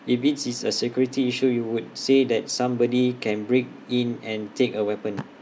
if it's is A security issue you would say that somebody can break in and take A weapon